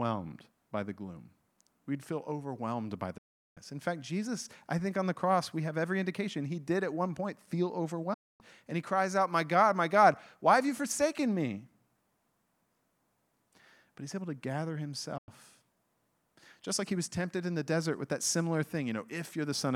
overwhelmed by the gloom we'd feel overwhelmed by the darkness. In fact, Jesus, I think on the cross, we have every indication he did at one point feel overwhelmed. And he cries out, My God, my God, why have you forsaken me? But he's able to gather himself. Just like he was tempted in the desert with that similar thing, you know, if you're the Son